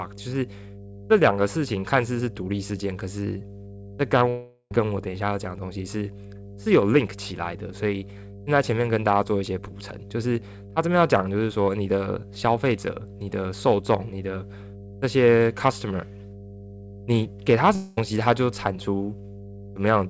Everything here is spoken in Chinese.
就是这两个事情看似是独立事件，可是在跟跟我等一下要讲的东西是是有 link 起来的。所以现在前面跟大家做一些补充，就是他这边要讲，就是说你的消费者、你的受众、你的这些 customer。你给他什东西，他就产出什么样的